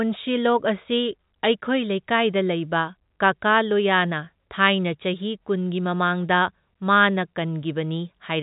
ꯄꯨꯟꯁꯤꯂꯣꯛ ꯑꯁꯤ ꯑꯩꯈꯣꯏ ꯂꯩꯀꯥꯏꯗ ꯂꯩꯕ ꯀꯀꯥ ꯂꯣꯌꯥꯅ ꯊꯥꯏꯅ ꯆꯍꯤ ꯀꯨꯟꯒꯤ ꯃꯃꯥꯡꯗ ꯃꯥꯅ ꯀꯟꯒꯤꯕꯅꯤ